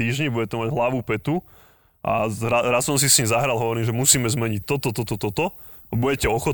týždni, budete mať hlavu, petu a raz som si s ním zahral, hovorím, že musíme zmeniť toto, toto, toto, toto a budete ochotní